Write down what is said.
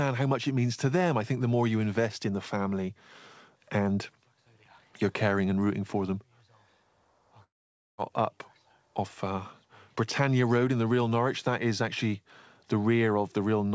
how much it means to them, I think the more you invest in the family and you're caring and rooting for them. shot up off uh, Britannia Road in the real Norwich. That is actually the rear of the real